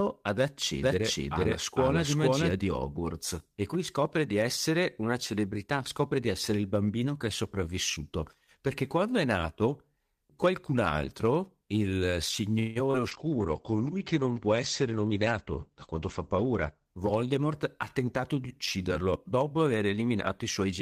ad accedere alla scuola di magia di Hogwarts e qui scopre di essere una celebrità, scopre di essere il bambino che è sopravvissuto, perché quando è nato qualcun altro, il signore oscuro, colui che non può essere nominato, da quanto fa paura, Voldemort ha tentato di ucciderlo dopo aver eliminato i suoi